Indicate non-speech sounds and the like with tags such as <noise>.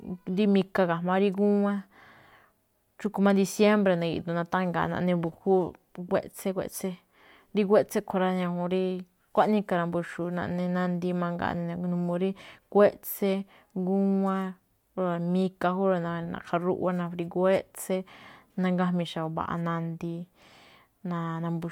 rí mika ga̱jma̱á rí ngúwán. Xúꞌkhue̱n máꞌ rí diciémbre̱, na̱di̱ꞌdu̱u̱n natanga̱a̱, naꞌne mbu̱júu, nguéꞌtsén, nguéꞌtsén, rí nguéꞌtsén a̱ꞌkhue̱n rá, ñajuun rí, xkuaꞌnii i̱ka̱ ra̱mbu̱xu̱u̱ naꞌne nandi mangaa naꞌne n <hesitation> uu rí, nguéꞌtsén, ngúwán, ahora mika jú rá, na̱ꞌkha̱ rúꞌwa, nafrigu eꞌtsén, nangájmii xa̱bo̱ mbaꞌa nandi, <hesitation> na̱mbu̱xu̱u̱